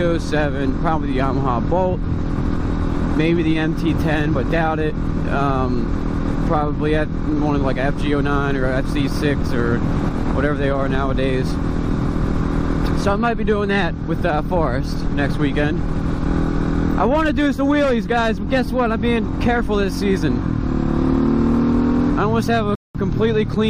FZ07 probably the Yamaha Bolt maybe the MT10 but doubt it um, probably at one of like FG09 or FC6 or whatever they are nowadays so I might be doing that with uh, Forest next weekend. I want to do some wheelies, guys, but guess what? I'm being careful this season. I almost have a completely clean